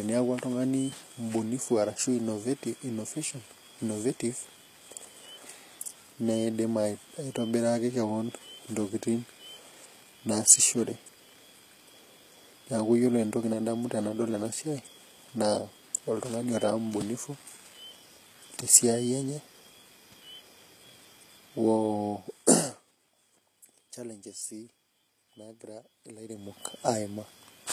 teneeku oltungani mbunifu ashu innovative, neidim aitobiraki keon ntakiting naasishore. Neeku yiolo entoki nadamu tenadol ena siai naa oltungani otaa mbunifu tesiai enye ochalanges sii nagira ilairemok aimaa.